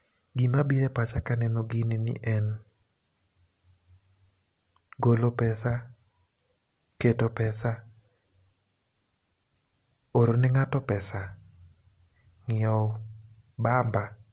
Gima biro e pacha kaneno gini ni en golo pesa, keto pesa, oro ne ng'ato pesa, ng'iewo bamba,